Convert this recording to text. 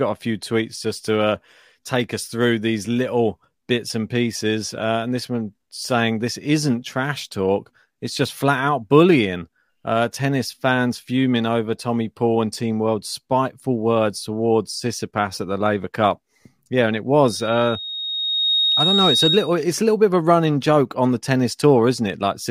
got a few tweets just to uh, take us through these little bits and pieces. Uh, and this one saying, This isn't trash talk, it's just flat out bullying. Uh, tennis fans fuming over Tommy Paul and Team World's spiteful words towards Tsitsipas at the Laver Cup. Yeah, and it was uh, I don't know. It's a little. It's a little bit of a running joke on the tennis tour, isn't it? Like